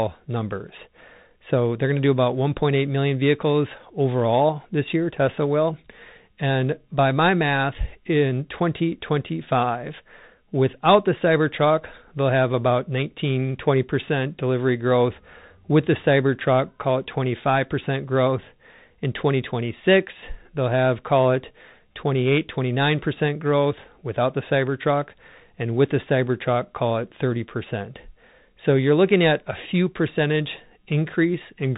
numbers. So they're going to do about 1.8 million vehicles overall this year, Tesla will. And by my math, in 2025, Without the Cybertruck, they'll have about 19, 20% delivery growth. With the Cybertruck, call it 25% growth. In 2026, they'll have, call it 28, 29% growth without the Cybertruck. And with the Cybertruck, call it 30%. So you're looking at a few percentage increase in